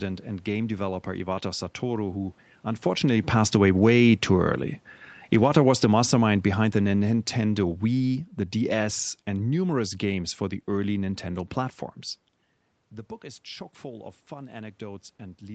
and game developer Iwata Satoru, who unfortunately passed away way too early. Iwata was the mastermind behind the Nintendo Wii, the DS, and numerous games for the early Nintendo platforms. The book is chock full of fun anecdotes and leadership